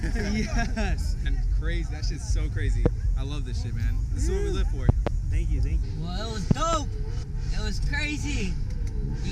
yes. And crazy. That shit's so crazy. I love this shit, man. This is what we live for. Thank you, thank you. Well, it was dope. It was crazy. You